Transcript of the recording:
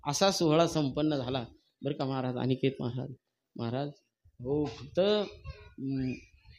असा सोहळा संपन्न झाला बरं का महाराज अनिकेत महाराज महाराज हो फक्त